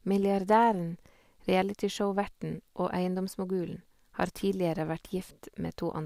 Milliardæren, realityshow-verten og eiendomsmogulen har tidligere vært gift med to